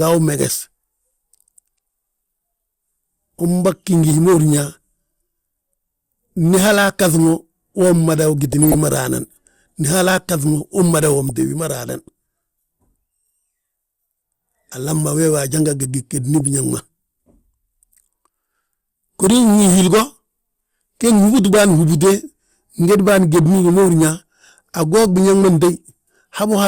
ugaa wi meges. Umbagi ngi hí ma húrin yaa, ndi halaa ggaŧi mo wo mada gitini wi ma raa nan. Ndi halaa ggaŧi mo wo mada womti wi ma raa nan. Alam ma wee wi ajanga gegeni biñaŋ ma. Ghódi ginhiili go, gen húbut bâan húbute, ngéd bâan gédni wi ma húrin yaa, a go biñaŋ ma ntéyi. Habo hal